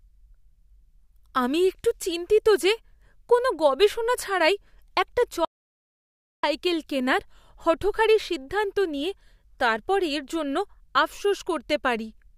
আমি একটু চিন্তিত যে কোনও গবেষণা ছাড়াই একটা সাইকেল কেনার হঠকারি সিদ্ধান্ত নিয়ে তারপর এর জন্য আফসোস করতে পারি।